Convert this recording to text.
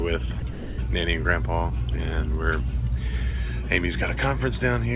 with Nanny and Grandpa, and we're Amy's got a conference down